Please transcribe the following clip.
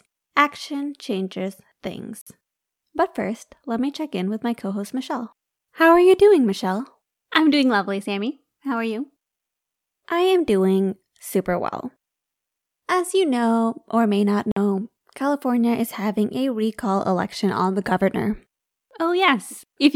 action changes things. But first, let me check in with my co host, Michelle. How are you doing, Michelle? I'm doing lovely, Sammy. How are you? I am doing super well. As you know, or may not know, California is having a recall election on the governor. Oh, yes. If